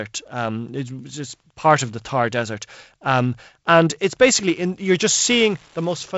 Um, it's just part of the Thar Desert. Um, and it's basically in, you're just seeing the most